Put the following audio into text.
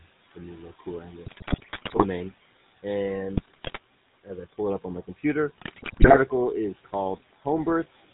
their new little cool angle, cool name. And as I pull it up on my computer, the article is called "Home Births